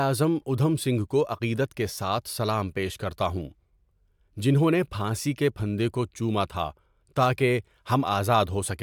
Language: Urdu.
اعظم ادھم سنگھ کو عقیدت کے ساتھ سلام پیش کرتا ہوں جنہوں نے پھانسی کے پھندے کو چوما تھا تاکہ ہم آزاد ہوسکیں۔